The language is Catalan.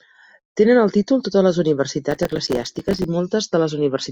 Tenen el títol totes les universitats eclesiàstiques i moltes de les universitats